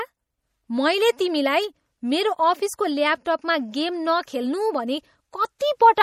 मैले तिमीलाई मेरो अफिसको ल्यापटपमा गेम न खेल्नु भनी कति पटक